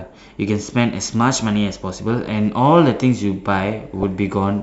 you can spend as much money as possible and all the things you buy would be gone